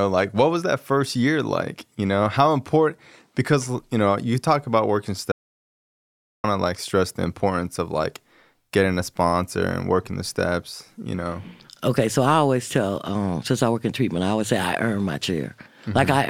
like what was that first year like? You know, how important because you know you talk about working steps want to like stress the importance of like getting a sponsor and working the steps. You know. Okay, so I always tell, um, since I work in treatment, I always say I earned my chair. Mm-hmm. Like I